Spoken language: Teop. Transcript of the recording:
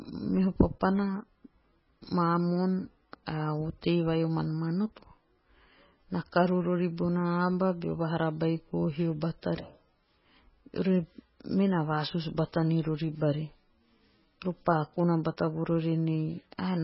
meho papana maamoon ae o otei vai o man'manoto na karu rori bona aba beo vahara beiko hio batari. Eori me na vasusu nirori bari. repa ona bata vorori enei,"ah enaa